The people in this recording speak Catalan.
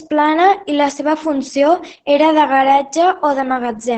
plana i la seva funció era de garatge o de magatzem.